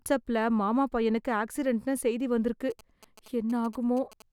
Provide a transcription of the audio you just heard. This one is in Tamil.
அப்ல மாமா பையனுக்கு ஆக்சிடென்ட்ன்னு செய்தி வந்திருக்கு. என்ன ஆகுமோ?